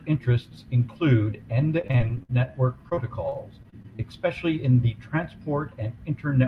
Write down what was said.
interests include end-to-end network protocols, especially in the transport and internetwork